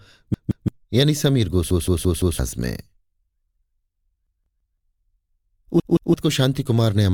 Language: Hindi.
मेरी यानी समीर गोस्वामी की आवाज में उसी रात को शांति कुमार ने